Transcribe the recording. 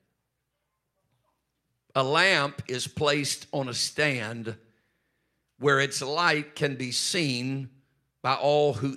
A lamp is placed on a stand where its light can be seen by all who